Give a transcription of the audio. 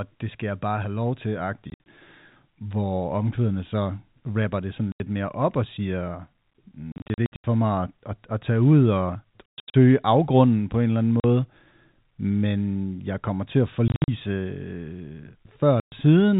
det skal jeg bare have lov til, agtigt. Hvor omkvædene så rapper det sådan lidt mere op og siger, mm, det er vigtigt for mig at, at, at tage ud og, og søge afgrunden på en eller anden måde, men jeg kommer til at forlise øh, før